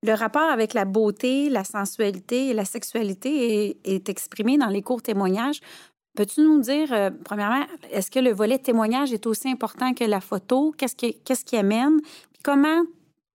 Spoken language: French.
Le rapport avec la beauté, la sensualité et la sexualité est, exprimé dans les courts témoignages. Peux-tu nous dire, euh, premièrement, est-ce que le volet témoignage est aussi important que la photo? Qu'est-ce qui, qui amène? Puis comment